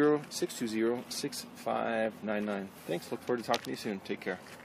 720-620-6599. Thanks. Look forward to talking to you soon. Take care.